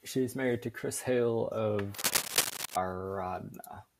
She is married to Chris Hale of Aradhna.